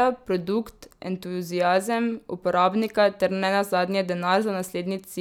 produkt, entuziazem, uporabnika ter nenazadnje denar za naslednji